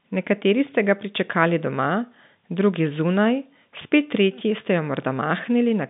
Nekateri ste ga pričakali doma, drugi zunaj, spet tretji ste jo morda mahnili na